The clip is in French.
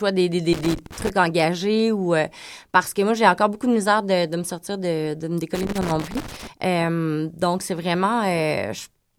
soit des, des, des, trucs engagés ou parce que moi j'ai encore beaucoup de misère de, de me sortir de, de, me décoller de mon nombril donc c'est vraiment